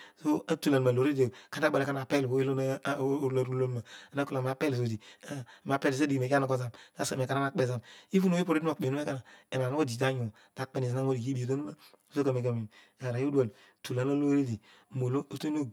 etuoroaar iseghedio roaloor eedi itukninio naloor eedi so idulami raloor eedi obho kanta boleko apel ooy olo arureolohuroa, antakool anta pel zodi taseqhe roekarah akpe zani even ooy opo oruedio no kpo ohupa ha phaah olo bho ode tanyu obho takpehi ziia roodighi llniobho to hura so kapero kapero arooy odual etulan looy obho teesi roolo oyuehi